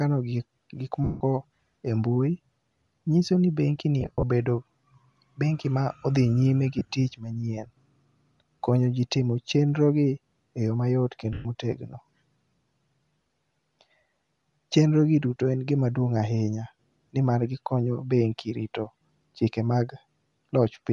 kano gik moko e mbui nyiso ni bengini en bengi modhi nyime gi tich manyien, konyo ji timo chenrogi eyo mayot kendo motegno. Chenro gi duto en gima duong' ahinya nimar gikonyo bengi rito chike mag loch